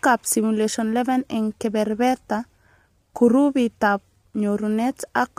ab Simulation 11 eng kebeberta, kurupitab nyorunet ak